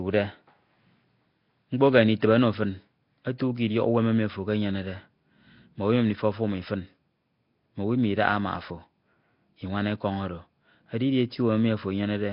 Idude mkpo ekeme nditibe ono fin otu k’idiọk uwem emi ofo ekenyene mm’owu enyem ndifọ funmi fin, mm’owu Imidaha ma ofo otu ke Idiok uwem oro ofo ekenyenede edi Idi eti uwem emi ofo enyenede,